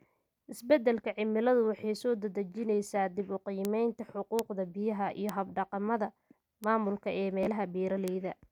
Isbeddelka cimiladu waxay soo dedejinaysaa dib-u-qiimaynta xuquuqda biyaha iyo hab-dhaqannada maamulka ee meelaha beeralayda.